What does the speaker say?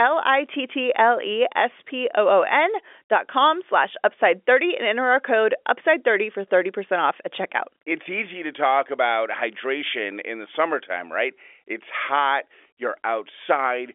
L-I-T-T-L-E-S-P-O-O-N dot com slash upside30 and enter our code upside30 for 30% off at checkout. It's easy to talk about hydration in the summertime, right? It's hot, you're outside,